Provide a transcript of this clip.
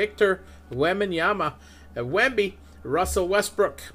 Victor Wembanyama. Uh, Wemby, Russell Westbrook.